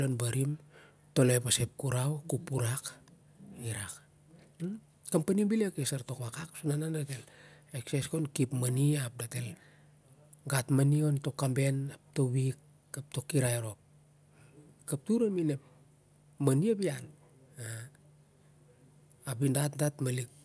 lon banim tolai pas ep kirau ki lis tau irak company bel i akes tar tok wakak suna del exes kou kep mani